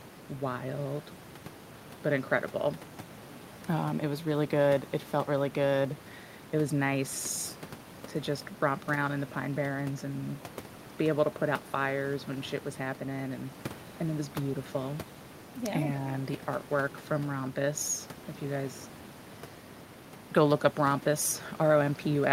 wild, but incredible. Um, it was really good. It felt really good. It was nice to just romp around in the Pine Barrens and be able to put out fires when shit was happening and and it was beautiful. Yeah. And the artwork from Rompus, if you guys go look up Rompus, R O M P U